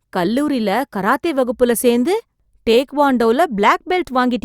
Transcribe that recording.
கல்லூரில, கராத்தே வகுப்புல சேர்ந்து, டேக்வாண்டோல ப்ளாக் பெல்ட் வாங்கிட்டியா...